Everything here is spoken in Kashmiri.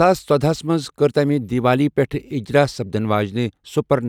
ژۄدہَ ہس منز ، كٕر تمہِ دیوالی پیٹھ اِجرا سپدن واجِنہِ، سوپر